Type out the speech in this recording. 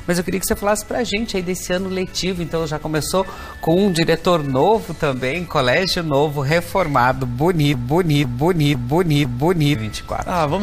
Mas eu queria que você falasse para a gente aí desse ano letivo, então já começou com um diretor novo também, colégio novo, reformado, bonito. 2024. Ah, vamos